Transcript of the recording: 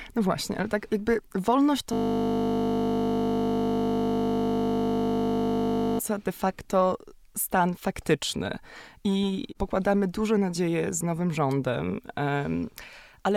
No właśnie, ale tak jakby wolność to końca de facto stan faktyczny. I pokładamy duże nadzieje z nowym rządem. Um, ale